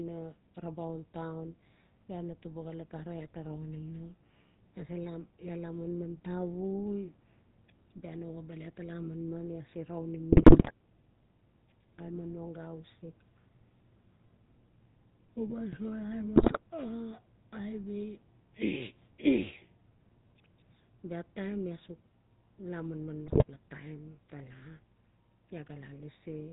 ina rabaul town bia no tuba xolot arara la ta raunim no iaa la manman tavui bia no xoble ia tala manman ia raunim no xalame no aga ausik highway bia taim iaa suk la manman longpela taim tala iaa gala lasi